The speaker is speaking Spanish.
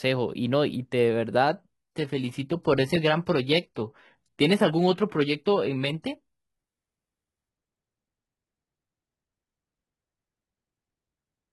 consejo. Y no, y te, de verdad te felicito por ese gran proyecto. ¿Tienes algún otro proyecto en mente?